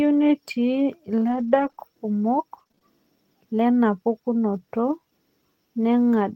netii iladak kumok lenapukunoto neng'dare